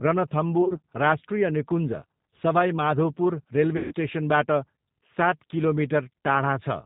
रनथम्बोर राष्ट्रिय निकुञ्ज सवाई माधोपुर रेलवे स्टेसनबाट सात किलोमिटर टाढा छ।